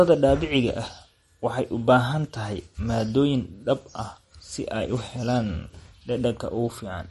dabiiciga ah waxay u baahan tahay maaddooyin dhab ah si ay u helaan dhadhanka ugu fiican.